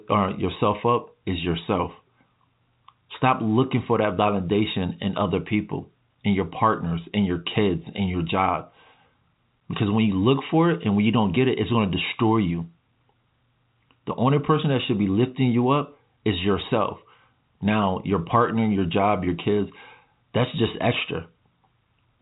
uh, yourself up is yourself. Stop looking for that validation in other people, in your partners, in your kids, in your job. Because when you look for it and when you don't get it, it's going to destroy you. The only person that should be lifting you up is yourself. Now, your partner, your job, your kids, that's just extra.